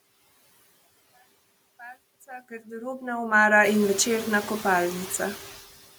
V zgornji etaži so spalnica, garderobna omara in večerna kopalnica.